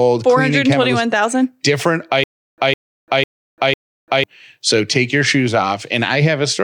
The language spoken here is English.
mold, 421,000 different So take your shoes off. And I have a story